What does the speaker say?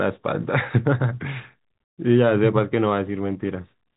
la espalda. Y ya sepas que no va a decir mentiras.